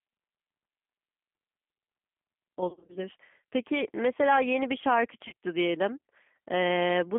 Olabilir. Peki mesela yeni bir şarkı çıktı diyelim. Ee,